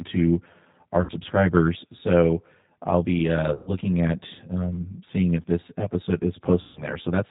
to our subscribers. So I'll be uh, looking at um, seeing if this episode is posting there. So that's